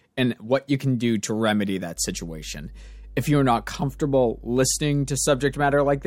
and what you can do to remedy that situation. If you're not comfortable listening to subject matter like